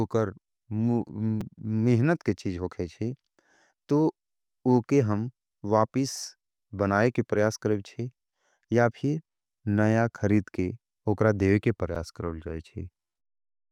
उकर मेहनत के चीज होगे जे, तो उके हम वापिस बनाये के परियास करें जे, या फिर नया खरीद के उकरा देवे के परियास करें जे।